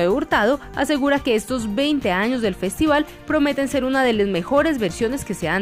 Hurtado, asegura que estos 20 años del festival prometen ser una de las mejores versiones que se han